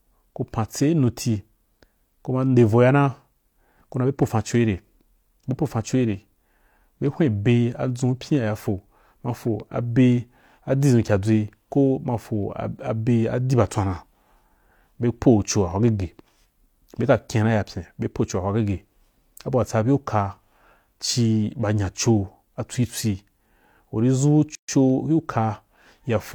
ku pantse nnu tii kuma nde vo ya na ku dan be pofan co kire, be pofan co kire be hwen abe adʒun pyina ya fo ma fo abe adi dʒun kyadʒwe ko rna fo abe adipa tswana, be po co waga gege beka kyena ya pyen be co wa hwa gige abu wa tsa bye uka ci ba nyaco atswi tswi uri dʒu co gi uka nyafou